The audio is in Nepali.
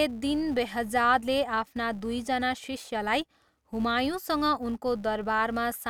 कमलेद्दिन बेहजादले आफ्ना दुईजना शिष्यलाई हुमायूँसँग उनको दरबारमा